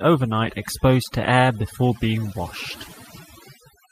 overnight, exposed to air before being washed.